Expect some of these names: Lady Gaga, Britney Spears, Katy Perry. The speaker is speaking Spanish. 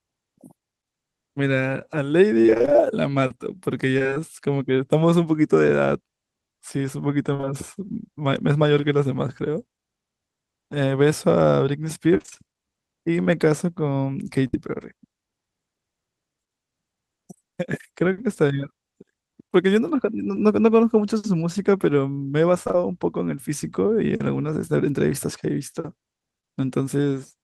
Mira, a Lady Gaga la mato, porque ya es como que estamos un poquito de edad. Sí, es un poquito más, ma- es mayor que las demás, creo. Eh, beso a Britney Spears y me caso con Katy Perry. Creo que está bien. Porque yo no, los con- no- no- no conozco mucho su música, pero me he basado un poco en el físico y en algunas este, entrevistas que he visto. Entonces,